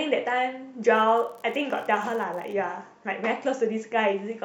think that time Joel I think got tell her lah like ya like very close to this guy is it